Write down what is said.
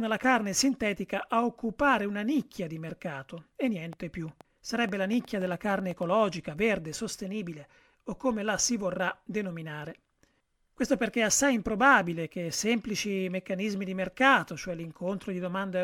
la carne sintetica a occupare una nicchia di mercato e niente più. Sarebbe la nicchia della carne ecologica, verde, sostenibile o come la si vorrà denominare. Questo perché è assai improbabile che semplici meccanismi di mercato, cioè l'incontro di domanda e